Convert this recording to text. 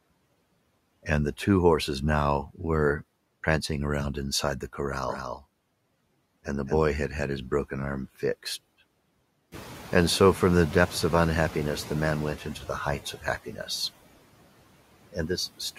And the two horses now were prancing around inside the corral. And the boy had had his broken arm fixed. And so, from the depths of unhappiness, the man went into the heights of happiness. And this